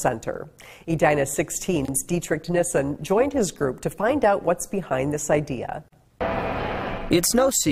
Center. Edina 16's Dietrich Nissen joined his group to find out what's behind this idea. It's no